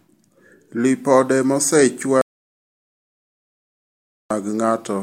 Lipode mosechwal mag ng'ato